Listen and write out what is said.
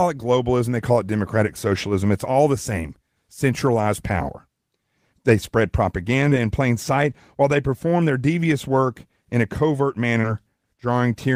it globalism, they call it democratic socialism. It's all the same centralized power. They spread propaganda in plain sight while they perform their devious work in a covert manner, drawing